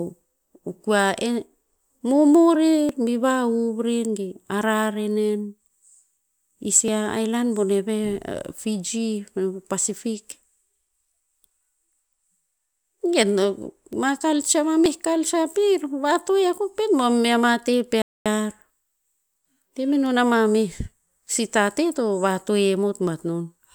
o kua momor rer bi vahuv rer ge ara re nen. Isi a aelan bone ve a fiji manu pa pacific. I gen ma culture mameh culture pir vatoe akuk pet bo mea ma te pear. Te menon ama meh sih tate to vatoe amot bat non.